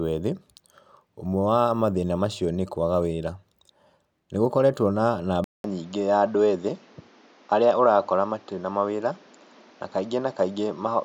ethĩ, ũmwe wa mathĩna macio nĩ kwaga wĩra. Nĩ gũkoretwo na namba nyingĩ ya andũ ethĩ, arĩa ũrakora matirĩ na mawĩra, na kaingĩ na kaingĩ